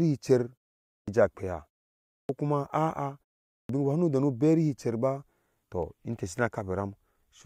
cher yeja phea kodemu kuma aa bin sum demu berihi cher ba to mte sina kaperam